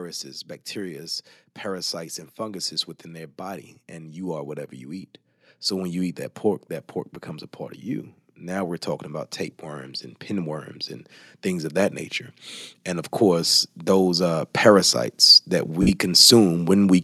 viruses, bacterias, parasites, and funguses within their body, and you are whatever you eat. So when you eat that pork, that pork becomes a part of you. Now we're talking about tapeworms and pinworms and things of that nature. And of course, those uh, parasites that we consume when we